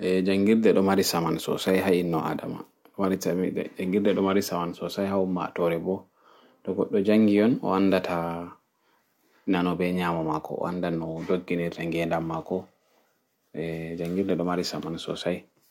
Eeh jangirɗe ɗomari saman sosai ha inno aɗama